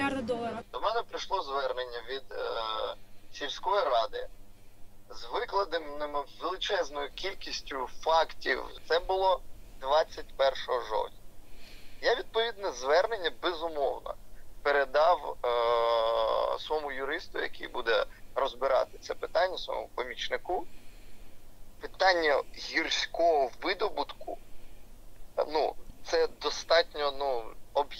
долларов. До мене прийшло звернення від е, сільської ради з викладеними величезною кількістю фактів. Це було 21 жовтня. Я відповідне звернення безумовно передав е- своєму юристу, який буде розбирати це питання, своєму помічнику. Питання гірського видобутку, ну, це достатньо, ну, об'є...